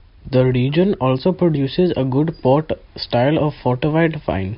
The region also produces a good Port style of fortified wine.